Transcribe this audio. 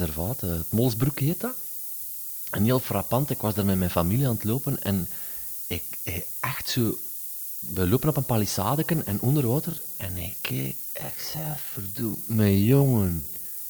reservaat, eh, het Molsbroek heet dat. En heel frappant, ik was daar met mijn familie aan het lopen en ik, echt zo... We lopen op een palissadeken en onder water en ik kijk, ik zei, verdoem, mijn jongen,